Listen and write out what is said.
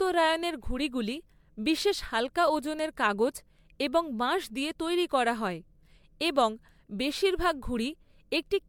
উত্তরায়ণের ঘুড়িগুলি বিশেষ হালকা ওজনের কাগজ এবং বাঁশ দিয়ে তৈরি করা হয় এবং বেশিরভাগ ঘুড়ি একটি